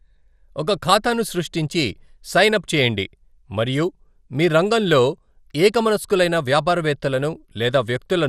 ఒక ఖాతాను సృష్టించి సైన్ అప్ చేయండి మరియు మీ రంగంలో ఏక మనస్కులైన వ్యాపారవేత్తలను లేదా వ్యక్తులను